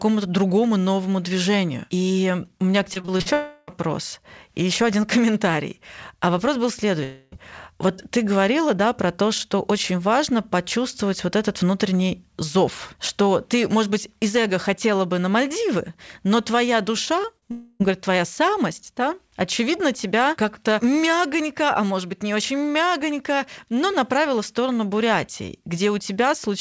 какому-то другому новому движению. И у меня к тебе был еще вопрос и еще один комментарий. А вопрос был следующий. Вот ты говорила, да, про то, что очень важно почувствовать вот этот внутренний зов, что ты, может быть, из эго хотела бы на Мальдивы, но твоя душа говорить твоя самость, да, очевидно, тебя как-то мягонько, а может быть не очень мягонько, но направила в сторону Бурятии, где у тебя